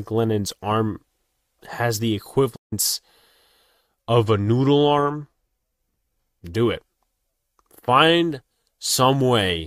Lennon's arm has the equivalence of a noodle arm, do it. Find some way